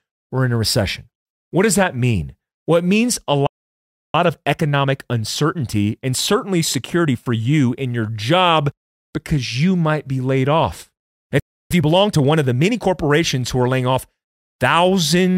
we're in a recession. What does that mean? Well, it means a lot of economic uncertainty and certainly security for you in your job because you might be laid off. If you belong to one of the many corporations who are laying off thousands